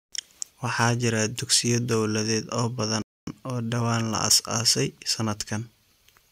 Waxa jira dugsiyo dawladeed oo badan oo dhawaan la aasaasay sanadkan.